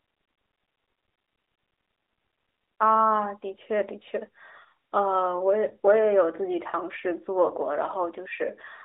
啊，的确的确，呃，我也我也有自己尝试做过，然后就是，